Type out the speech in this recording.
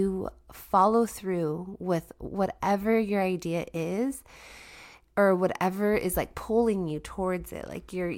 you follow through with whatever your idea is or whatever is like pulling you towards it like you're